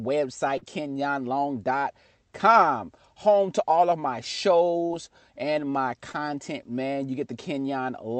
website, kenyonlong.com KenyonLong.com, home to all of my shows and my content, man. You get the Kenyon